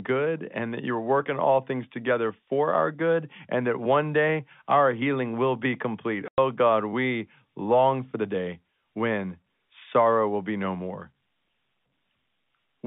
good and that you're working all things together for our good and that one day our healing will be complete. Oh God, we long for the day when sorrow will be no more.